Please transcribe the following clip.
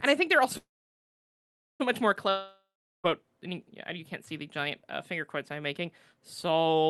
I think they're also much more cleverly, unquote, and you, you can't see the giant uh, finger quotes I'm making, solved